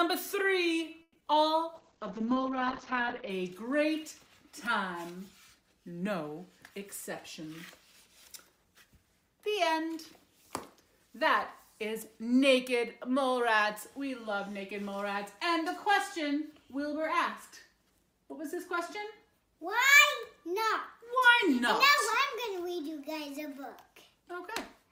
three, all of the mole rats had a great time. No exception. The end. That is Naked Mole Rats. We love Naked Mole Rats. And the question Wilbur asked. What was this question? Why not? Why not? And now I'm going to read you guys a book. Okay.